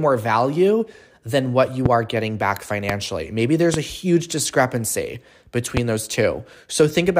more value than what you are getting back financially. Maybe there's a huge discrepancy between those two. So think